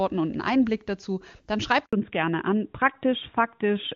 und einen Einblick dazu, dann schreibt uns gerne an praktisch, faktisch,